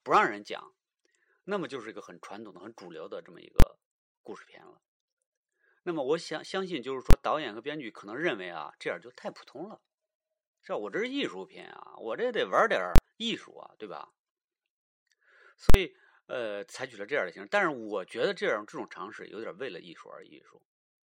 不让人讲。那么就是一个很传统的、很主流的这么一个故事片了。那么，我相相信就是说，导演和编剧可能认为啊，这样就太普通了。这我这是艺术片啊，我这得玩点艺术啊，对吧？所以，呃，采取了这样的形式。但是，我觉得这样这种尝试有点为了艺术而艺术，